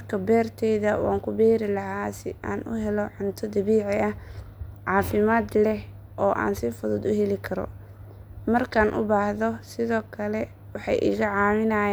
Markaa beertayda waan ku beerilahaa si aan u helo cunto dabiici ah, caafimaad leh, oo aan si fudud u heli karo markaan u baahdo. Sidoo kale waxay iga caawinayaan